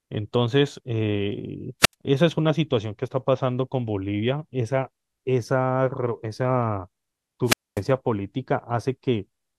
Entonces, eh, esa es una situación que está pasando con Bolivia. Esa, esa, ro- esa turbulencia política hace que,